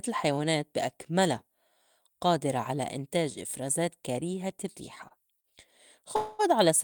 الحيوانات بي أكْمَلا قادرة على إنتاج إفرازات كريهة الرّيحة. خود على